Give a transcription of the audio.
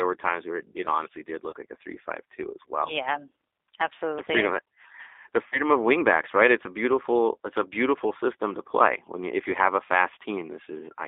were times where it, it honestly did look like a three-five-two as well. Yeah, absolutely. The freedom, the freedom of wingbacks, right? It's a beautiful, it's a beautiful system to play when you, if you have a fast team. This is